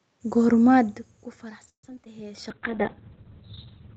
Goormaad ka fariisatay shaqada?